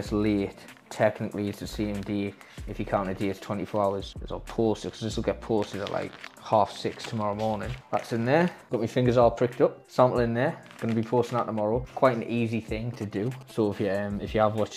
this late technically it's the same day if you count a day as 24 hours it's all will because this will get posted at like half six tomorrow morning. That's in there. Got my fingers all pricked up. Sample in there. Gonna be posting that tomorrow. Quite an easy thing to do. So if you um, if you have watched